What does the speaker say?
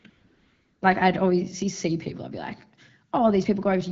like I'd always see people I'd be like oh these people go over to